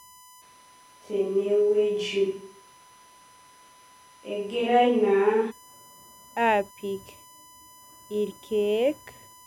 tenewueji, egirai naa aapik irkeek